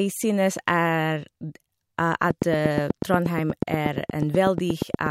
synes er d at Trondheim er en veldig